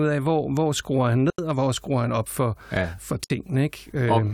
ud af, hvor, hvor skruer han ned, og hvor skruer han op for, ja. for tingene. Ikke? Og, og, øhm.